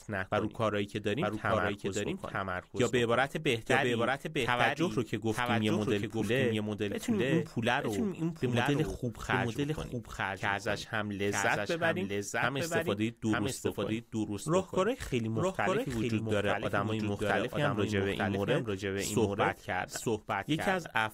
نکنیم و رو کارهایی که داریم تمرکز بکنیم یا به عبارت بهتری توجه رو که گفتیم یه مدل پوله بتونیم این پوله رو به مدل خوب خرج بکنیم که ازش هم لذت ببریم هم استفاده درست بکنیم راهکارهای خیلی مختلفی وجود داره آدمای مختلفی هم راجع به این مورد صحبت کردن